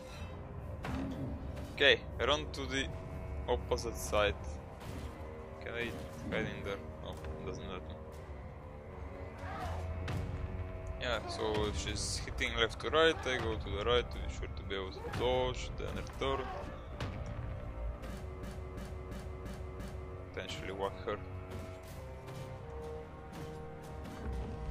Okay, run to the opposite side. Can I hide in there? No, doesn't let me. Yeah, so if she's hitting left to right, I go to the right to be sure to be able to dodge, then return. Potentially whack her.